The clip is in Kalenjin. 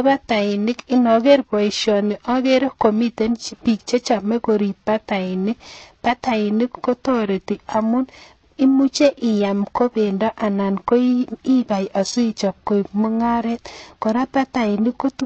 batainik, inoger boisioni, ogere komiten bik che chome korib batainik. Batainik kotoreti amun, imuche iam ko bendo anan ko ibai asi ichob koik mung'aret. Kora batainik ko